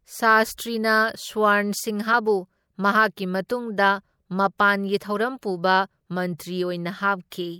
ꯁꯥꯁꯇ꯭ꯔꯤꯅ ꯁ꯭ꯋꯔꯟ ꯁꯤꯡꯍꯕꯨ ꯃꯍꯥꯛꯀꯤ ꯃꯇꯨꯡꯗ ꯃꯄꯥꯟꯒꯤ ꯊꯧꯔꯝ ꯄꯨꯕ ꯃꯟꯇ꯭ꯔꯤ ꯑꯣꯏꯅ ꯍꯥꯞꯈꯤ꯫